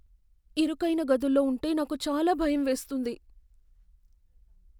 ఇరుకైన గదుల్లో ఉంటే నాకు చాలా భయం వేస్తుంది.